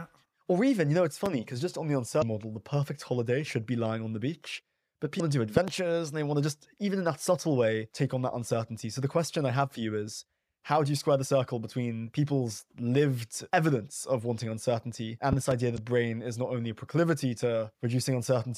Or even, you know, it's funny because just on the uncertainty model, the perfect holiday should be lying on the beach, but want to do adventures and they want to just, even in that subtle way, take on that uncertainty. So the question I have for you is, how do you square the circle between people's lived evidence of wanting uncertainty and this idea that brain is not only a proclivity to reducing uncertainty,